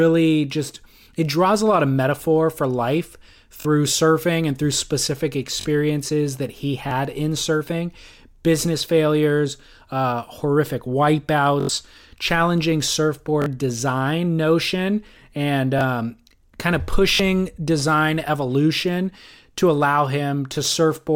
really just it draws a lot of metaphor for life through surfing and through specific experiences that he had in surfing business failures, uh, horrific wipeouts, challenging surfboard design notion, and um, kind of pushing design evolution to allow him to surfboards